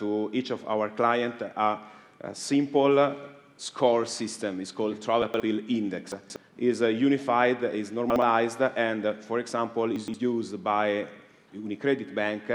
to each of our client a, a, simple score system. It's called Travel Appeal Index. It's uh, unified, it's normalized, and uh, for example, is used by Unicredit Bank